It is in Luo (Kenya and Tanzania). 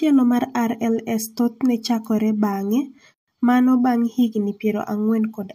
mar RLS thothne chakore bang�e (bang� higni 45).